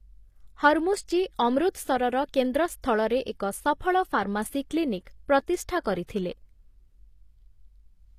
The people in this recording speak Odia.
ହରମୁସଜୀ' ଅମୃତସରର କେନ୍ଦ୍ରସ୍ଥଳରେ ଏକ ସଫଳ ଫାର୍ମାସୀ କ୍ଲିନିକ୍‌ ପ୍ରତିଷ୍ଠା କରିଥିଲେ ।